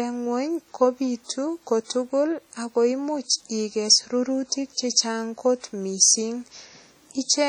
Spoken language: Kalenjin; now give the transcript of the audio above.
ingweny kopitu kotugul ak koimuch iges rurutik che chang kot mising.